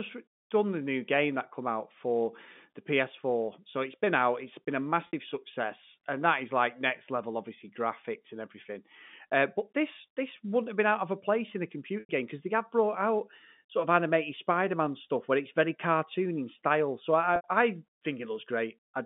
just done the new game that come out for the PS4. So it's been out. It's been a massive success, and that is like next level, obviously graphics and everything. Uh, but this this wouldn't have been out of a place in a computer game because they have brought out sort of animated Spider-Man stuff where it's very cartoon in style. So I, I think it looks great. I